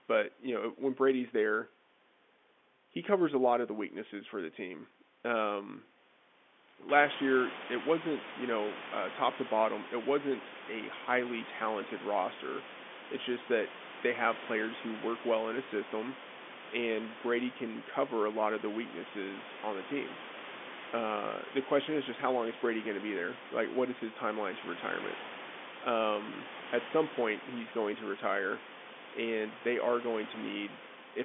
but you know when Brady's there, he covers a lot of the weaknesses for the team. Um, last year it wasn't you know uh, top to bottom it wasn't a highly talented roster it's just that they have players who work well in a system, and Brady can cover a lot of the weaknesses on the team. Uh, the question is just how long is Brady going to be there? Like, what is his timeline to retirement? Um, at some point, he's going to retire, and they are going to need, if